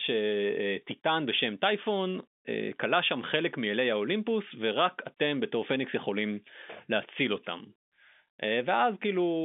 שטיטן בשם טייפון uh, כלה שם חלק מאלי האולימפוס, ורק אתם בתור פניקס יכולים להציל אותם. אה, ואז כאילו